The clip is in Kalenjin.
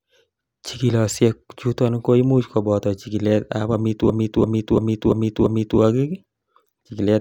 chikilosiek chuton koimuch koboto chikilet ab omitwogik, chikilet